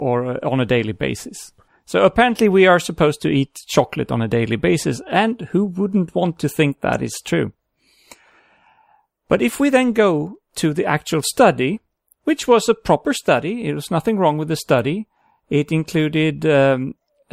or uh, on a daily basis. So apparently, we are supposed to eat chocolate on a daily basis, and who wouldn't want to think that is true? But if we then go to the actual study, which was a proper study, it was nothing wrong with the study. It included um,